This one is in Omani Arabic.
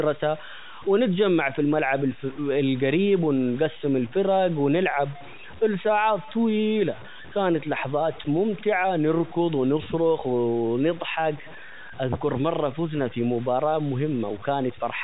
المدرسة ،ونتجمع في الملعب -الف- القريب ،ونقسم الفرق ،ونلعب لساعات طويييلة كانت لحظات ممتعة نركض ،ونصرخ ،-وو- ونضحك اذكر مرة فزنا في مباراة مهمة ،وكانت